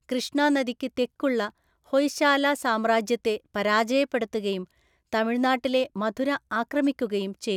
കൃഷ്ണ നദിക്ക് തെക്കുള്ള ഹൊയ്ശാല സാമ്രാജ്യത്തെ പരാജയപ്പെടുത്തുകയും തമിഴ്നാട്ടിലെ മധുര ആക്രമിക്കുകയും ചെയ്തു.